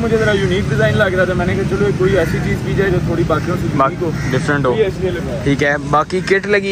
मुझे ज़रा unique design लग रहा था मैंने कहा चलो कोई ऐसी चीज़ की जाए जो थोड़ी बाकी डिफरेंट हो ठीक है बाकी किट लगी